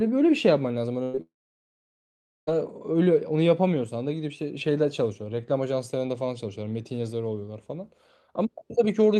böyle bir şey yapman lazım. Hani da öyle onu yapamıyorsan da gidip şey, şeyler çalışıyor. Reklam ajanslarında falan çalışıyorlar. Metin yazarı oluyorlar falan. Ama tabii ki oradaki